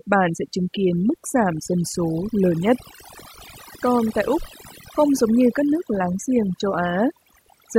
Bản sẽ chứng kiến mức giảm dân số lớn nhất. Còn tại Úc, không giống như các nước láng giềng châu Á, dân